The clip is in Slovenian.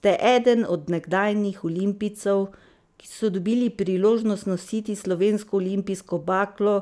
eden od nekdanjih olimpijcev, ki so dobili priložnost nositi slovensko olimpijsko baklo,